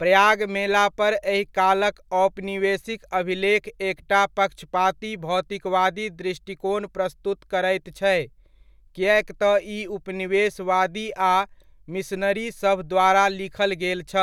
प्रयाग मेलापर एहि कालक औपनिवेशिक अभिलेख एकटा पक्षपाती भौतिकवादी दृष्टिकोण प्रस्तुत करैत छै, किएक तँ ई उपनिवेशवादी आ मिशनरीसभ द्वारा लिखल गेल